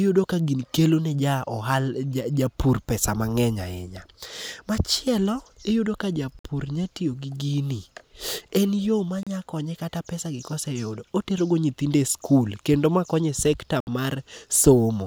Iyudo ka gini kelo ne japur pesa mang'eny ahinya. Machielo, iyudo ka japur nyatiyo gi gini, en yo manya konye kata pesagi koseyudo, oterogo nyithindo e skul kendo ma konyo e sector mar somo.